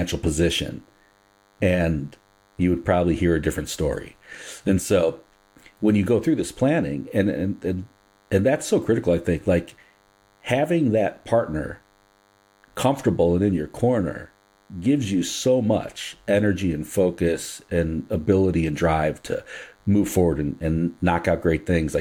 position? And you would probably hear a different story. And so when you go through this planning and, and, and and that's so critical, I think. Like having that partner comfortable and in your corner gives you so much energy and focus and ability and drive to move forward and, and knock out great things.